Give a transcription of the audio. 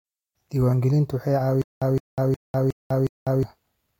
Diiwaangelintu waxay caawisaa faqriga.